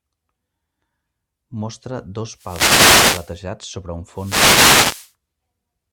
Mostra dos pals d'esquí platejats sobre un fons blau.